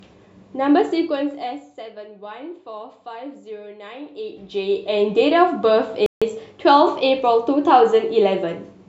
number sequence S seven one four five zero nine eight J and date of birth is twelve April two thousand eleven